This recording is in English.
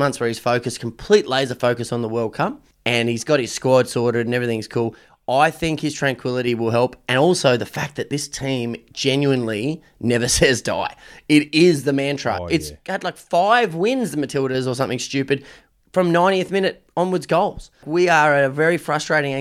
months where he's focused, complete laser focus on the World Cup and he's got his squad sorted and everything's cool. I think his tranquility will help. And also the fact that this team genuinely never says die. It is the mantra. Oh, it's had like five wins, the Matildas or something stupid, from 90th minute onwards goals. We are a very frustrating,